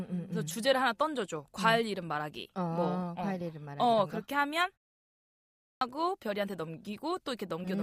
음, 음. 그래서 주제를 하나 던져줘. 과일 음. 이름 말하기. 어, 뭐 어. 과일 이름 말하기. 어 그렇게 하면 바나나하고 별이한테 넘기고 또 이렇게 넘겨